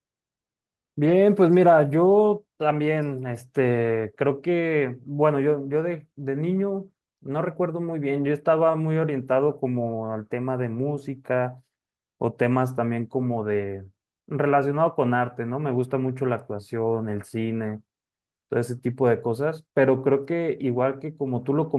Bien, pues mira, yo también, este, creo que, bueno, yo, yo de, de niño no recuerdo muy bien, yo estaba muy orientado como al tema de música o temas también como de relacionado con arte, ¿no? Me gusta mucho la actuación, el cine todo ese tipo de cosas, pero creo que igual que como tú lo